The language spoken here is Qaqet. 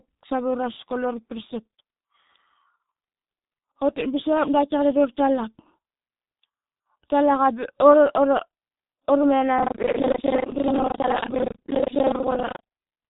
savrura skul i ura prlsat. Utit ba sevuk, da qaitkaqarl idura talak, ura talaqa be ura mena be lip sivuk dangan urtalak be lip sevuk i